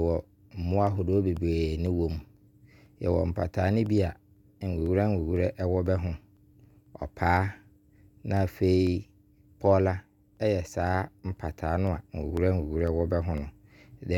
yɛwɔ mmoa ahodɔo bebree ne wɔ mu. Yɛwɔ mpataa no bi a, nwewerɛnwewerɛ wɔ bɛho. 'ɔpaa' ne afei 'Poola', ɛyɛ saa mpata no a nwewerɛnwewerɛ wɔ bɛho no. Deɛ